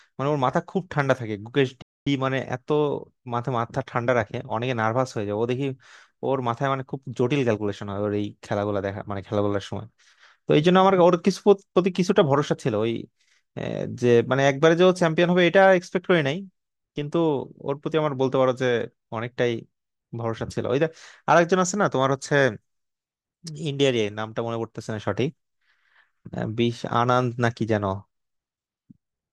মানে ওর মাথা খুব ঠান্ডা থাকে গুকেশ ডি মানে এত মাথা মাথা ঠান্ডা রাখে অনেকে নার্ভাস হয়ে যায় ও দেখি ওর মাথায় মানে খুব জটিল ক্যালকুলেশন হয় ওর এই খেলাগুলো দেখা মানে খেলাগুলোর সময় তো এই জন্য আমার ওর কিছু প্রত- প্রতি কিছুটা ভরসা ছিল ওই আহ, যে মানে একবারে যে ও চ্যাম্পিয়ন হবে এটা এক্সপেক্ট করি নাই কিন্তু ওর প্রতি আমার বলতে পারো যে অনেকটাই ভরসা ছিল ওই যে আরেকজন আছে না তোমার হচ্ছে ইন্ডিয়ারই নামটা মনে পড়তেছে না সঠিক আহ, বিশ আনন্দ নাকি যেন